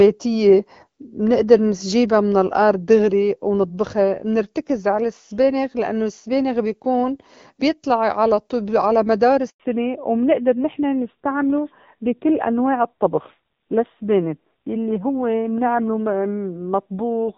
نباتيّة منئدِر نجيبا من الأرْض دغري ونُطبخا منرتكز على السبانغ لإنّو السبانغ بيكون بيطْلَع على طول على مدار السّنة ومنئدِر نحن نستعملو بي كل أنواع الطّبخ للسبانغ يلّي هوّ منعملو م- مطبوخ